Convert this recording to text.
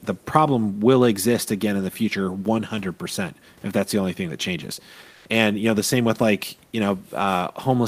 the problem will exist again in the future, one hundred percent, if that's the only thing that changes. And you know, the same with like you know, uh, homelessness